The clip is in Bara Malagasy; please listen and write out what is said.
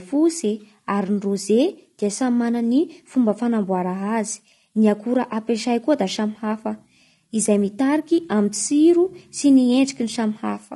fotsy ary ny rosé dia samy mana ny fomba fanamboara azy. Ny akora ampiasay koa da samihafa izay mitariky amin'ny tsiro sy ny endrikigny samihafa.